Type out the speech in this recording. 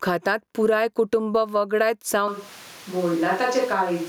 अपघातांत पुराय कुटूंब वगडायत सावन मोडलां ताचें काळीज.